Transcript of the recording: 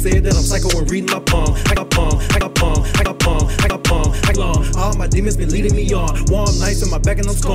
said that I'm psycho and reading my palm. I alone, all my demons been leading me on. Warm nights in my back and I'm scorned.